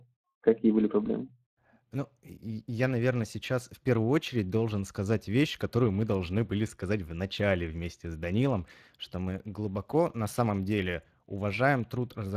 какие были проблемы? Ну, я, наверное, сейчас в первую очередь должен сказать вещь, которую мы должны были сказать в начале вместе с Данилом, что мы глубоко на самом деле уважаем труд